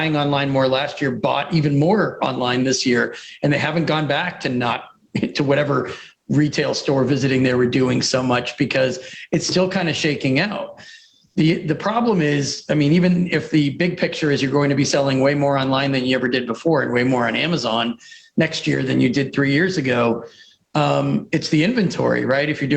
online more last year bought even more online this year and they haven't gone back to not to whatever retail store visiting they were doing so much because it's still kind of shaking out the the problem is i mean even if the big picture is you're going to be selling way more online than you ever did before and way more on amazon next year than you did three years ago. Um, it's the inventory, right? If you're